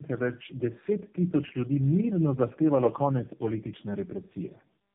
več deset tisoč ljudi mirno zahtevalo konec politične represije.